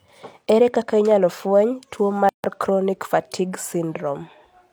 Ere kaka inyalo fweny tuo mar chronic fatigue syndrome?